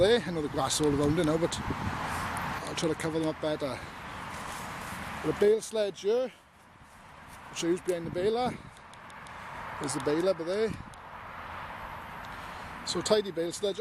there. I know the grass all around it now, but I'll try to cover them up better. Got a bale sledge here. Shoes behind the baler. There's the baler over there. So tidy bale sledge.